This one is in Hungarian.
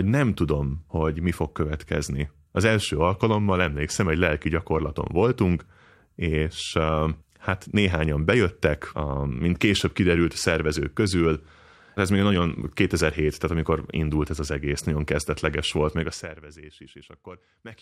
nem tudom, hogy mi fog következni. Az első alkalommal emlékszem, egy lelki gyakorlaton voltunk, és hát néhányan bejöttek, mint később kiderült szervezők közül, ez még nagyon 2007, tehát amikor indult ez az egész, nagyon kezdetleges volt, még a szervezés is, és akkor